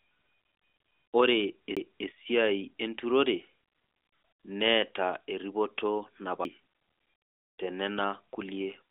Ore esiai enturore netaa esiai napaashari tenena kulie